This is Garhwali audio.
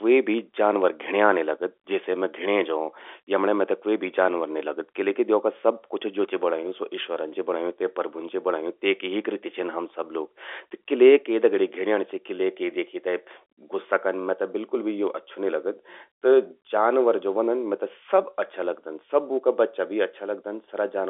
क्वे जानवर घिंण्यां नी लगद, जैसे मैं घिंण्ये जौं, यमण्यें मैते क्वो भी जानवर नि लगद किले कि द्योंखि यो सब कुछ जेन चि बणंयूं, ते ईश्वरन चि बणयूं, ते प्रभुन चि बणयूं, तेकि ही कृति छिन हम सब लोग। त किले के द्येखि घिण्यंण चि, किले के द्येखि गुस्सा कन? मैते यो बिल्कुल भी अच्छू निं लगद। त जानवर ज्वो ह्वोंदन, मैते सब अच्छा लगदन, सभूं का बच्चा भी अच्छा लगदन। सरा